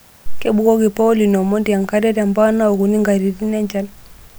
Kebukoki paulin omondi enkare tempump naokuni nkatitin enchan.